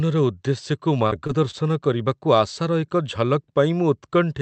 ଉଦ୍ଦେଶ୍ୟକୁ ମାର୍ଗଦର୍ଶନ କରିବାକୁ ଆଶାର ଏକ ଝଲକ୍ ପାଇଁ ମୁଁ ଉତ୍କଣ୍ଠିତ।